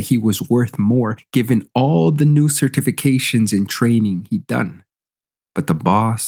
he was worth more given all the new certifications and training he'd done. But the boss